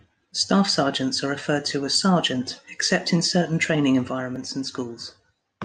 Staff sergeants are referred to as "Sergeant" except in certain training environments and schools.